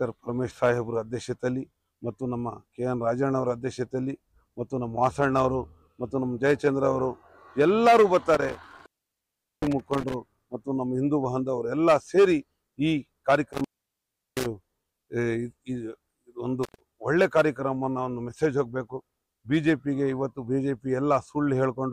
ಪರಮೇಶ್ ಸಾಹೇಬ್ರ ಅಧ್ಯಕ್ಷತೆಯಲ್ಲಿ ಮತ್ತು ನಮ್ಮ ಕೆ ಎನ್ ರಾಜಣ್ಣವರ ಅಧ್ಯಕ್ಷತೆಯಲ್ಲಿ ಮತ್ತು ನಮ್ಮ ವಾಸಣ್ಣವರು ಮತ್ತು ನಮ್ಮ ಜಯಚಂದ್ರ ಅವರು ಎಲ್ಲರೂ ಬರ್ತಾರೆ ಮತ್ತು ನಮ್ಮ ಹಿಂದೂ ಬಾಂಧವರೆಲ್ಲ ಸೇರಿ ಈ ಕಾರ್ಯಕ್ರಮಕ್ಕೆ ನೀವು ಒಂದು ಒಳ್ಳೆ ಕಾರ್ಯಕ್ರಮವನ್ನು ಒಂದು ಮೆಸೇಜ್ ಹೋಗಬೇಕು ಬಿ ಜೆ ಪಿಗೆ ಇವತ್ತು ಬಿ ಜೆ ಪಿ ಎಲ್ಲ ಸುಳ್ಳು ಹೇಳ್ಕೊಂಡು